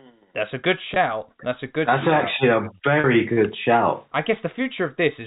That's a good shout. That's a good. That's shout. actually a very good shout. I guess the future of this is: